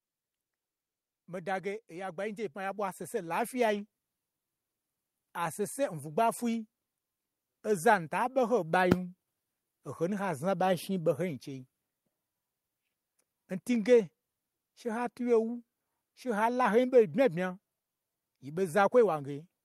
mii da ge oya gbagyi nyi che pma ya ɓwa sese n lafyiyai, asese n ɓayin, ohonu nha zna ɓa zhni ɓo ho nyi n chei, n twu nge she ha twu wye nwu, she ha la ho nyi ɓo n bmya bmya, yi ɓon n zakwoi wange,